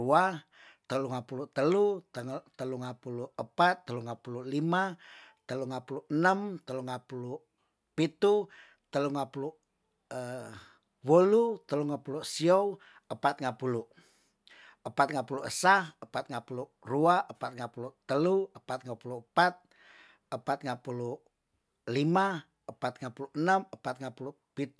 rua, telu ngapulu telu, telu ngapulu epat, telu ngapulu lima. telu ngapulu enam, telu ngapulu pitu, telu ngapulu wolu. telu ngapulu siou, epat ngapulu. Epat ngapulu esa, epat ngapulu rua, epat ngapulu telu, epat ngapulu epat, epat ngapulu lima, epat ngapulu enam, epat ngapulu pitu,